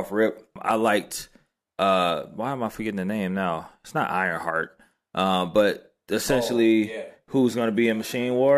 off rip. I liked. Uh, why am I forgetting the name now? It's not Ironheart, uh, but essentially. Oh, yeah. Who's gonna be in Machine Wars?